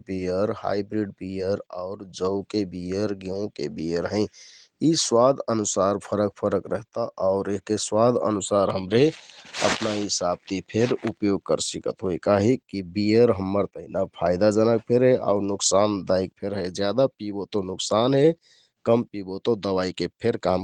Beer, hybrid beer आउर जौ के बियर, गेंहुँके बियर हैं । यि स्वाद अनुसार फरक फरक रहता आउर यहके स्वाद अनुसार हमरे अपना हिसाबति फेर उपयोग करसिकत होइ । काहिककि बियर हम्मर तेहना फाइदाजनक फेर आउ नोक्सानदायिक फेर हे । ज्यादा पिबो तौ नोक्सान हे कम पिबो तौ दबाइके फेर काम